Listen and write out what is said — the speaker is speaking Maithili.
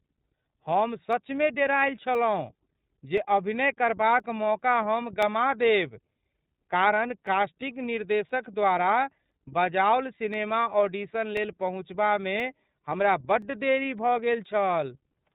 हम सचमे डेरायल छलहुँ जे अभिनय करबाक मौका हम गमा देब, कारण कास्टिंग निर्देशक द्वारा बजाओल सिनेमा ऑडिशन लेल पहुँचबामे हमरा बड्ड देरी भऽ गेल छल।